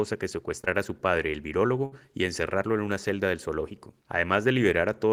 cosa que secuestrar a su padre, el virólogo, y encerrarlo en una celda del zoológico, además de liberar a todos